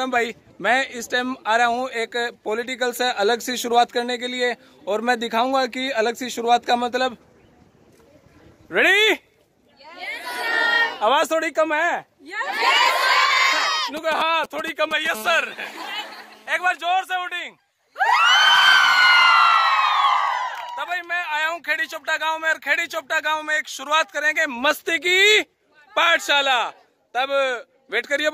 राम भाई मैं इस टाइम आ रहा हूँ एक पॉलिटिकल से अलग सी शुरुआत करने के लिए और मैं दिखाऊंगा कि अलग सी शुरुआत का मतलब रेडी yes, आवाज थोड़ी कम है yes, हाँ थोड़ी कम है यस सर एक बार जोर से उठिंग तब तो भाई मैं आया हूँ खेड़ी चोपटा गांव में और खेड़ी चोपटा गांव में एक शुरुआत करेंगे मस्ती की पाठशाला तब वेट करिए